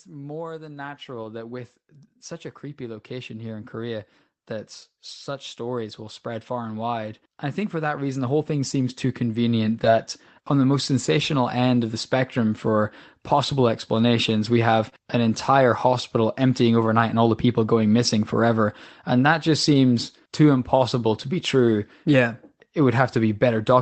more than natural that with such a creepy location here in Korea, that such stories will spread far and wide. I think for that reason, the whole thing seems too convenient that on the most sensational end of the spectrum for possible explanations, we have an entire hospital emptying overnight and all the people going missing forever. And that just seems too impossible to be true. Yeah. It would have to be better